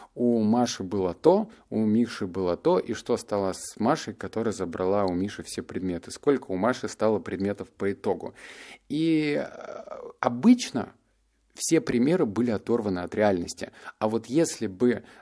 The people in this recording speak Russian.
У Маши было то, у Миши было то, и что стало с Машей, которая забрала у Миши все предметы, сколько у Маши стало предметов по итогу. И э, обычно все примеры были оторваны от реальности. А вот если бы